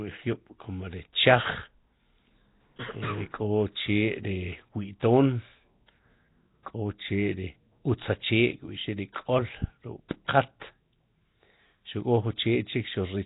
rwi'jyub'kum ri chaaj k'o chee ri rwi'toon k'o chee ri utza chee kb'i'xik ri k'ol ruk'b'qat xuq k'o jun chee chik xuq